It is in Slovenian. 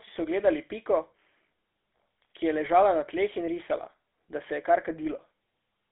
so gledali Piko, ki je ležala na tleh in risala, da se je kar kadilo.